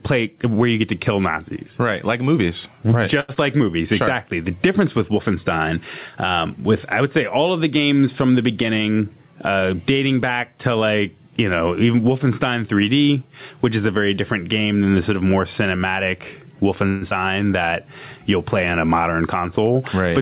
play where you get to kill Nazis. Right, like movies. Right. Just like movies, sure. exactly. The difference with Wolfenstein, um, with I would say all of the games from the beginning, uh, dating back to like, you know, even Wolfenstein 3D, which is a very different game than the sort of more cinematic Wolfenstein that you'll play on a modern console. Right. But